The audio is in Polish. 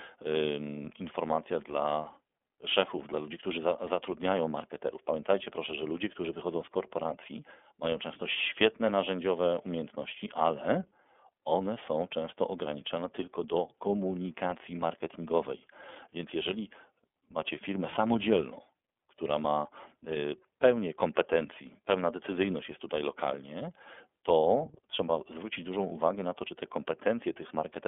y, informacja dla szefów, dla ludzi, którzy za, zatrudniają marketerów. Pamiętajcie proszę, że ludzie, którzy wychodzą z korporacji, mają często świetne narzędziowe umiejętności, ale one są często ograniczane tylko do komunikacji marketingowej. Więc jeżeli macie firmę samodzielną, która ma y, pełnię kompetencji, pełna decyzyjność jest tutaj lokalnie, to trzeba zwrócić dużą uwagę na to, czy te kompetencje tych marketerów